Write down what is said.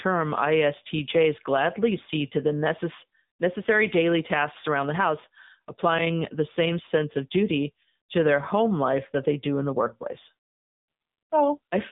term, ISTJs gladly see to the necess- necessary daily tasks around the house, applying the same sense of duty to their home life that they do in the workplace. Well, I, f-